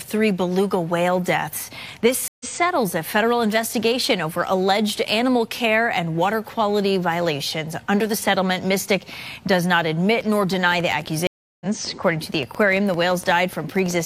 three beluga whale deaths. This settles a federal investigation over alleged animal care and water quality violations. Under the settlement, Mystic does not admit nor deny the accusations. According to the aquarium, the whales died from pre-existing